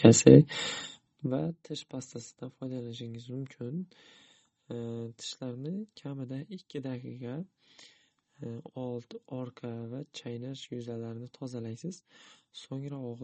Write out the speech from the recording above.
cho'tkasi va tish pastasidan foydalanishingiz mumkin. Tishlarni kamida ikki daqiqa old orqa va chaynash yuzalarini tozalaysiz so'ngra